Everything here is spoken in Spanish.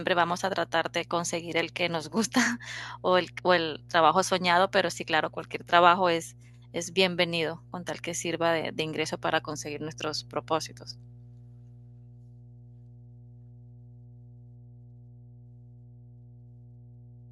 vamos a tratar de conseguir el que nos gusta o el, o el trabajo soñado, pero sí, claro, cualquier trabajo es, es bienvenido con tal que sirva de, de ingreso para conseguir nuestros propósitos.